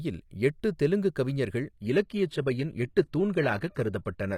அவையில், எட்டு தெலுங்குக் கவிஞர்கள் இலக்கியச் சபையின் எட்டுத் தூண்களாகக் கருதப்பட்டனர்.